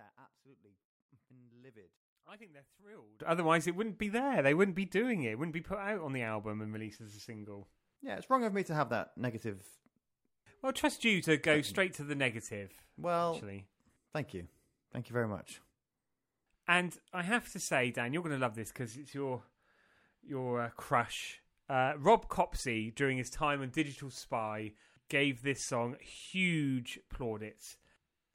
they're absolutely livid I think they're thrilled. Otherwise, it wouldn't be there. They wouldn't be doing it. it wouldn't be put out on the album and released as a single. Yeah, it's wrong of me to have that negative. Well, trust you to go straight to the negative. Well, actually, thank you, thank you very much. And I have to say, Dan, you're going to love this because it's your your uh, crush. Uh, Rob Copsey, during his time on Digital Spy, gave this song huge plaudits